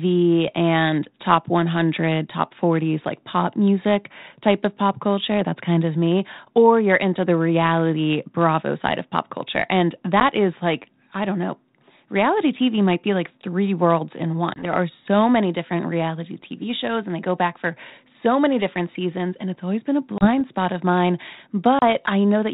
TV and top 100, top 40s, like pop music type of pop culture. That's kind of me. Or you're into the reality Bravo side of pop culture. And that is like, I don't know, reality TV might be like three worlds in one. There are so many different reality TV shows and they go back for so many different seasons. And it's always been a blind spot of mine. But I know that